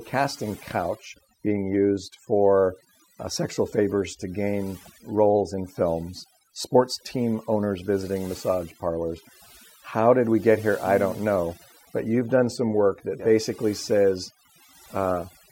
casting couch being used for uh, sexual favors to gain roles in films, sports team owners visiting massage parlors. How did we get here? I don't know. But you've done some work that yep. basically says uh,